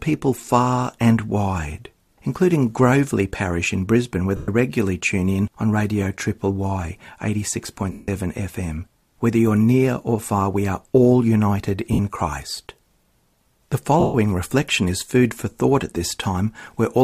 people far and wide, including Grovely Parish in Brisbane, where regularly tune in on Radio Triple Y 86.7 FM. Whether you're near or far, we are all united in Christ. The following reflection is food for thought at this time, where all